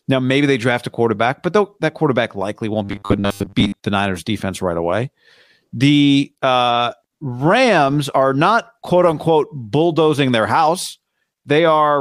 now maybe they draft a quarterback, but though that quarterback likely won't be good enough to beat the Niners defense right away. The uh, Rams are not quote unquote bulldozing their house. They are